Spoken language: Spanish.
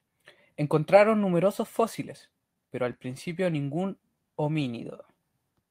Encontraron numerosos fósiles, pero al principio ningún homínido.